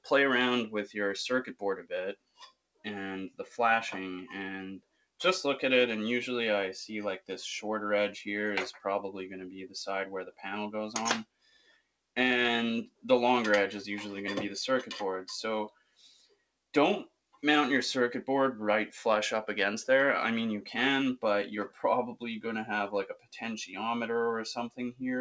play around with your circuit board a bit and the flashing and just look at it and usually I see like this shorter edge here is probably going to be the side where the panel goes on and the longer edge is usually going to be the circuit board so don't mount your circuit board right flush up against there. I mean, you can, but you're probably going to have like a potentiometer or something here,